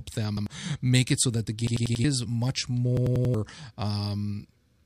them make it so that the game is much more. Um,